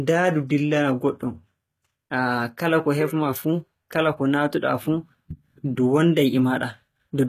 anndaa ndu dillana goɗɗo. Kala ko heɓ-maa fuu, kala ko naatu-ɗaa fuu, ndu wonnday e maaɗa ndu